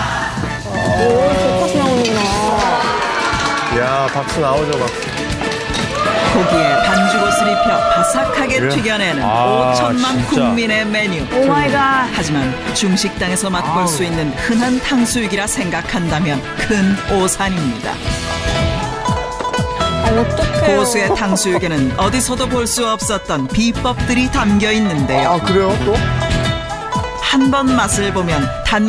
오, 좋다 생각 야 박수 나오죠 박수. 고기에 반죽옷을 입혀 바삭하게 그래? 예. 튀겨내는 아, 5천만 진짜. 국민의 메뉴. 오 마이 갓. 하지만 중식당에서 맛볼 아. 수 있는 흔한 탕수육이라 생각한다면 큰 오산입니다. 아, 어떡해요. 고수의 탕수육에는 어디서도 볼 수 없었던 비법들이 담겨 있는데요. 아 그래요 또? 한 번 맛을 보면 단골